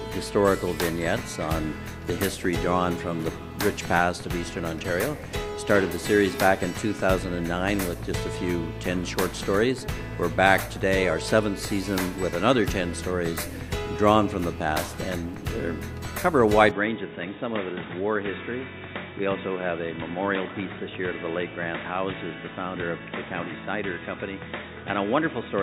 historical vignettes on the history drawn from the rich past of Eastern Ontario. Started the series back in 2009 with just a few 10 short stories. We're back today, our seventh season, with another 10 stories drawn from the past and cover a wide range of things. Some of it is war history, we also have a memorial piece this year to the late Grant Howes, who's the founder of the County Cider Company, and a wonderful story